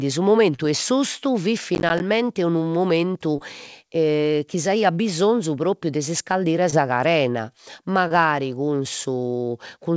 su momentu 'e s''ustu fit finalmente unu momentu chi s'aiat bisonzu propriu de s'iscaldire sa carena, magari cun su cun